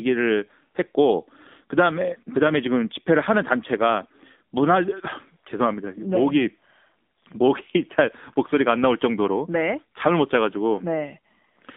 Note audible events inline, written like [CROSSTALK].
얘기를 했고 그다음에 그다음에 지금 집회를 하는 단체가 문화 [LAUGHS] 죄송합니다. 네. 목이 목이 잘 목소리가 안 나올 정도로 네. 잠을 못 자가지고 네.